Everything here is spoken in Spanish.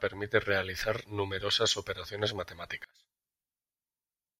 permite realizar numerosas operaciones matemáticas.